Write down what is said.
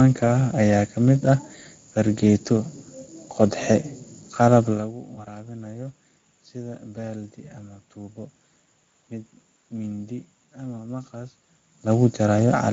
ahna waxaa ka mid ah fargeeto qodxe, qalab lagu waraabiyo sida baaldi ama tuubo, mindi ama maqas lagu jarayo